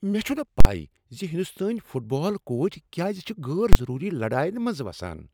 مےٚ چھنہٕ پَے ز ہنٛدستٲنۍ فٹ بال کوچ کیاز چھ غیر ضروری لڑاین منٛز وسان۔